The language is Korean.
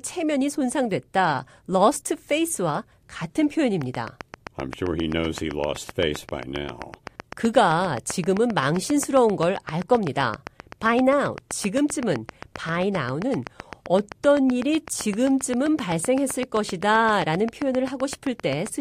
체면이 손상됐다. lost face와 같은 표현입니다. I'm sure he knows he lost face by now. 그가 지금은 망신스러운 걸 알 겁니다. by now, 지금쯤은 by now는 어떤 일이 지금쯤은 발생했을 것이다 라는 표현을 하고 싶을 때